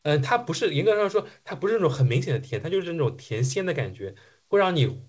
嗯，它不是严格上说，它不是那种很明显的甜，它就是那种甜鲜的感觉，会让你